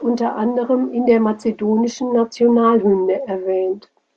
unter anderem in der mazedonischen Nationalhymne erwähnt.